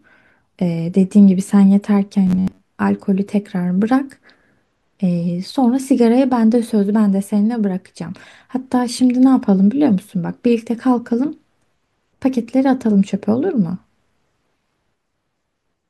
E, dediğim gibi sen yeter ki hani alkolü tekrar bırak. E, sonra sigarayı ben de sözü ben de seninle bırakacağım. Hatta şimdi ne yapalım biliyor musun? Bak birlikte kalkalım paketleri atalım çöpe olur mu?